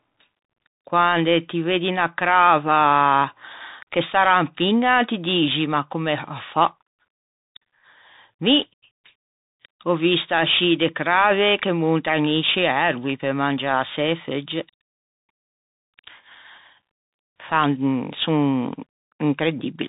Quande ti veddi 'na crava ch'a sarrampiña ti dixe ma comme fa? Mi ò visto ascì de crave che montan in scî erboi pe mangiâse e feugge, fan son incredibbili